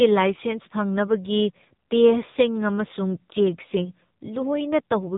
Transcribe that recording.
licence ꯐꯪꯅꯕꯒꯤ ꯇꯦꯁꯠꯁꯤꯡ ꯑꯃꯁꯨꯡ ꯆꯦꯛꯁꯤꯡ ꯂꯣꯏꯅ ꯇꯧꯕꯒꯤ